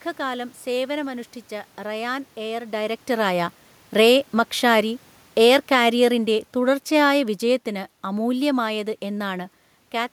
ദീർഘകാലം സേവനമനുഷ്ഠിച്ച റയാൻഎയർ ഡയറക്ടറായ റേ മക്‌ഷാരി, എയർ കാരിയറിൻറെ തുടർച്ചയായ വിജയത്തിന് അമൂല്യമായത് എന്നാണ്